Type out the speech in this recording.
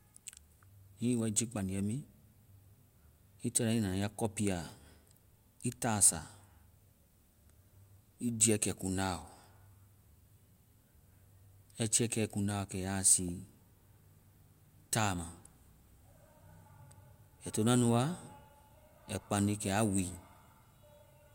Hiŋi i wa i jii kpandi mi, i ta ina ya cɔpuɛ a. Ii ta sa. I jiiɛ kɛ kuŋnda ɔ. Ya jiiɛ kɛe kuŋda ɔ, kɛ ya sii ta lɔ. Ai to na nu wa ai kpaŋdi. Kɛ a wii.